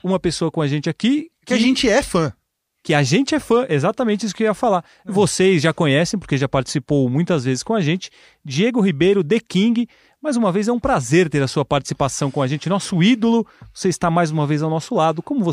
uma pessoa com a gente aqui. Que, que a gente é fã. Que a gente é fã, exatamente isso que eu ia falar. É. Vocês já conhecem, porque já participou muitas vezes com a gente. Diego Ribeiro, The King. Mais uma vez é um prazer ter a sua participação com a gente, nosso ídolo. Você está mais uma vez ao nosso lado. Como